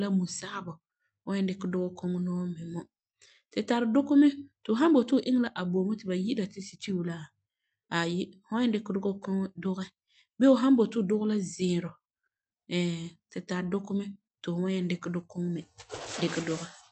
la musagebɔ, fu wan nyaŋɛ dikɛ dukɔ koŋɔ nɔɔ mi mɔm. Tu tari dukɔ me ti fu san boti fu iŋɛ abomu ti ba yi'ira ti sitiwu la aayi fu wan nyaŋɛ dikɛ dukɔ koŋɔ dugɛ. Bee fu san boti fu dugɛ la zɛɛrɔ tu tari dukɔ koŋɔ me ti fu wa nyaŋɛ dikɛ dugɛ.